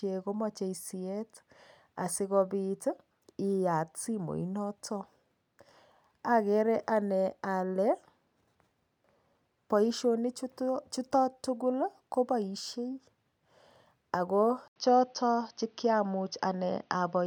komochei siet asikopit iyat simoit noto akere ane ale boishonik chuto tugul kopoishei ako choto chekiamuch ane